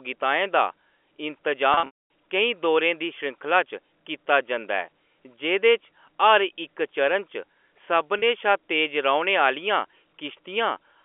दा इंतजाम केईं दौरें दी श्रृंखला च कीता जंदा ऐ, जेह्‌‌‌दे च हर इक चरण च सभनें शा तेज रौह्‌‌‌ने आह्‌‌‌लियां किश्तियां